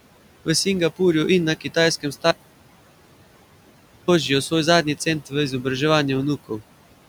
V Singapurju in na Kitajskem starši vložijo svoj zadnji cent v izobraževanje vnukov.